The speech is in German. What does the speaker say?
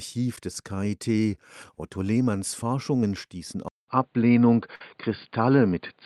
Archiv des KIT. Otto Lehmanns Forschungen stießen auf Ablehnung. Kristalle mit zwei